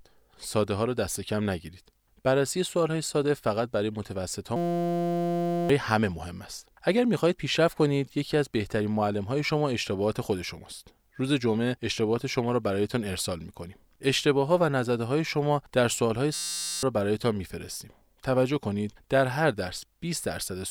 ساده ها رو دست کم نگیرید بررسی سوال های ساده فقط برای متوسط ها همه مهم است اگر میخواهید پیشرفت کنید یکی از بهترین معلم های شما اشتباهات خود شماست روز جمعه اشتباهات شما را برایتان ارسال میکنیم اشتباه ها و نزده های شما در سوال های را برایتان میفرستیم توجه کنید در هر درس 20 درصد